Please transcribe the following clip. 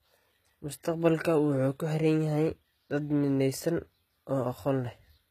Mustaqbalka wuxuu ku xiran yahay dad midaysan oo aqoon leh.